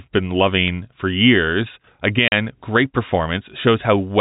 been loving for years, again, great performance, shows how